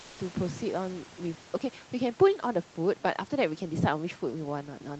to proceed on with okay we can put in all the food but after that we can decide on which food we want what on